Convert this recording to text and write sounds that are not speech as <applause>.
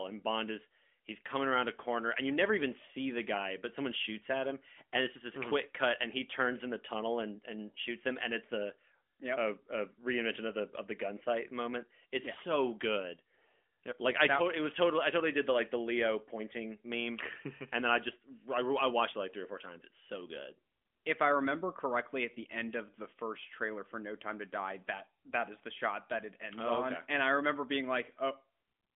and Bond is he's coming around a corner, and you never even see the guy, but someone shoots at him, and it's just this mm. quick cut, and he turns in the tunnel and and shoots him, and it's a yep. a, a reinvention of the of the gun sight moment. It's yeah. so good. Yep. Like I that- it was totally I totally did the like the Leo pointing meme, <laughs> and then I just I, I watched it like three or four times. It's so good if I remember correctly, at the end of the first trailer for No Time to Die, that that is the shot that it ends oh, okay. on, and I remember being like, "Oh,